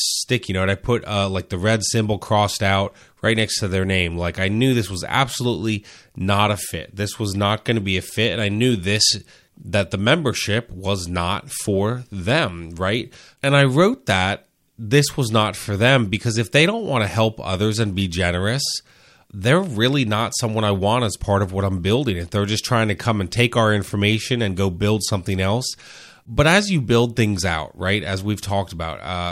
sticky note, I put uh, like the red symbol crossed out right next to their name. Like I knew this was absolutely not a fit. This was not going to be a fit. And I knew this, that the membership was not for them, right? And I wrote that this was not for them because if they don't want to help others and be generous, they're really not someone I want as part of what I'm building. If they're just trying to come and take our information and go build something else. But as you build things out, right, as we've talked about, uh,